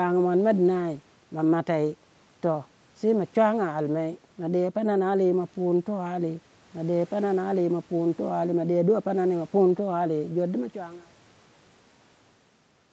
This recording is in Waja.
dwaga muon ma dinai ma mata toh sei ma chuanga alimai ma de pananin ali ma puni toh ali, ma de panani ali ma puni toh ali jor du ma chuanga ali ma tinai ma matai